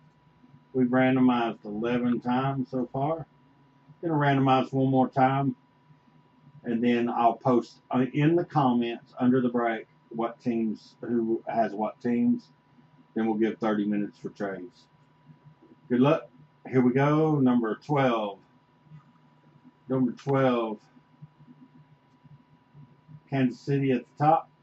We've randomized eleven times so far. Going to randomize one more time, and then I'll post uh, in the comments under the break what teams who has what teams. Then we'll give 30 minutes for trades. Good luck. Here we go. Number 12. Number 12. Kansas City at the top.